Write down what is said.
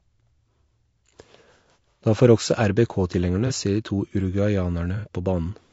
Da får også RBK-tilhengerne se de to uruguayanerne på banen.